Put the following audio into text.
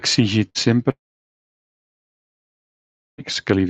exigit sempre simbòlics que